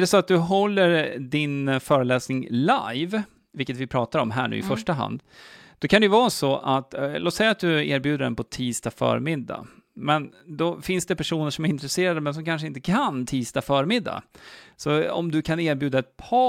det så att du håller din föreläsning live, vilket vi pratar om här nu i mm. första hand, då kan det ju vara så att, eh, låt säga att du erbjuder den på tisdag förmiddag, men då finns det personer som är intresserade men som kanske inte kan tisdag förmiddag. Så om du kan erbjuda ett par